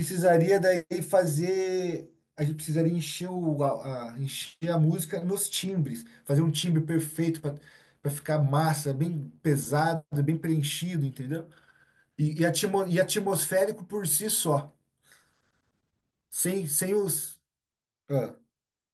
precisaria daí fazer. A gente precisaria encher, o, a, a- encher a música nos timbres, fazer um timbre perfeito para ficar massa, bem pesado, bem preenchido, entendeu? E, e, atimo- e atmosférico por si só, sem, sem os. ah,